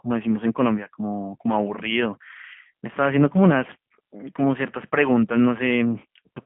como decimos en Colombia, como, como aburrido. Me estaba haciendo como unas, como ciertas preguntas, no sé, ¿tú